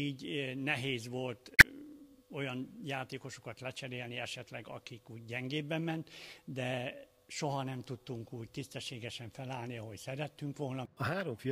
így nehéz volt olyan játékosokat lecserélni esetleg, akik úgy gyengébben ment, de soha nem tudtunk úgy tisztességesen felállni, ahogy szerettünk volna. A három